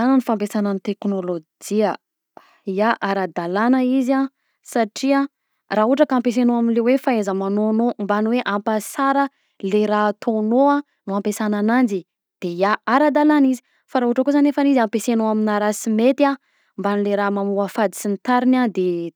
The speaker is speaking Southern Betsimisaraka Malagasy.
ny fampiasa ny teknolojia, ya ara-dalana izy a satria raha ohatra ka ampiasainao am'le hoe fahaiza-manaonao mba ny hoe hampasara le raha ataonao a no ampiasana ananjy de ya, ara-dalana izy fa raha ohatra kosa nefany izy ampiasainao aminà raha sy mety mbanle raha mamoafady sy ny tariny a de